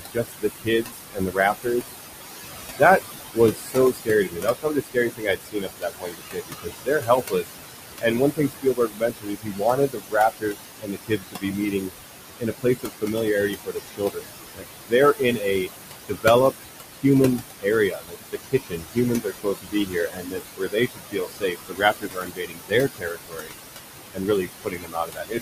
it's just the kids and the raptors that was so scary to me. That was probably the scariest thing I'd seen up to that point as a kid because they're helpless. And one thing Spielberg mentioned is he wanted the Raptors and the kids to be meeting in a place of familiarity for the children. Like they're in a developed human area. Like it's a kitchen. Humans are supposed to be here and that's where they should feel safe. The Raptors are invading their territory and really putting them out of that. And